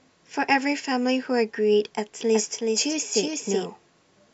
for every family who agreed at least two said no